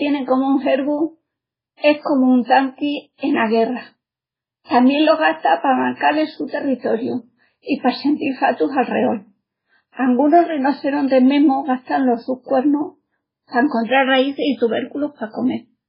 tienin comu un xergu, es comu un tanqui ena guerra. Tamién los gastan pa marcal el su territoriu i pa sentil fatus alreol. Angunus rinocerontis mesmu gastan los sus cuernus pa encontral raízis i tubérculus pa comel.